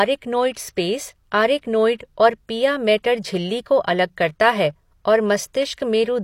arachnoid space arachnoid और pia mater झिल्ली को अलग करता है और मस्तिष्कमेरु